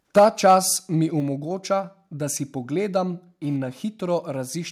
Ta čas mi omogoča, da si pogledam in na hitro raziščem